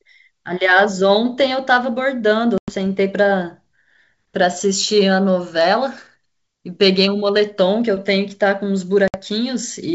Aliás, ontem eu tava bordando, eu sentei pra, pra assistir a novela. E peguei um moletom que eu tenho que tá com uns buraquinhos e